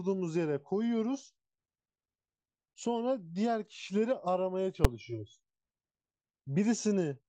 vurduğumuz yere koyuyoruz. Sonra diğer kişileri aramaya çalışıyoruz. Birisini